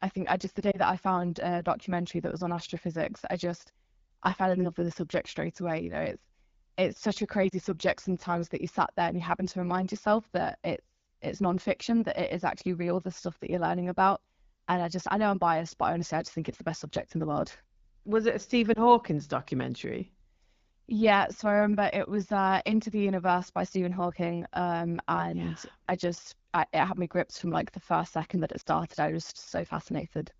I think I just, the day that I found a documentary that was on astrophysics, I just, I fell in love with the subject straight away. You know, it's, it's such a crazy subject sometimes that you sat there and you happen to remind yourself that it's, it's nonfiction, that it is actually real, the stuff that you're learning about. And I just, I know I'm biased, but honestly, I just think it's the best subject in the world. Was it a Stephen Hawking's documentary? Yeah, so I remember it was uh, Into the Universe by Stephen Hawking, um, oh, and yeah. I just I, it had me gripped from like the first second that it started. I was just so fascinated.